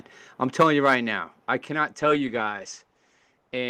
I'm telling you right now, I cannot tell you guys.